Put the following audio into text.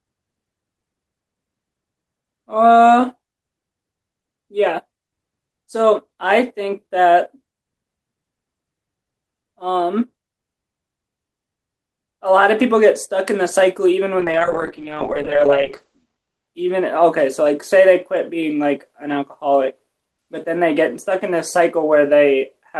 Uh, yeah. So I think that um a lot of people get stuck in the cycle even when they are working out where they're like even okay so like say they quit being like an alcoholic but then they get stuck in this cycle where they